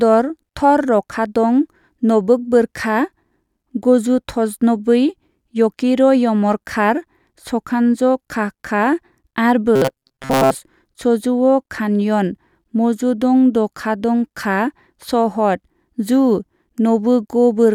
सदर थर-रखादं नबोगबोरखा गजुथजनबै यकिर'यमरखार सखानजखाहखा, आरबो थस-सजुवखानयन मजुदंदखादंखखा सहद जु नबोगबोरखा